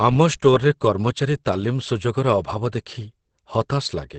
ଆମ ଷ୍ଟୋରରେ କର୍ମଚାରୀ ତାଲିମ ସୁଯୋଗର ଅଭାବ ଦେଖି ହତାଶ ଲାଗେ।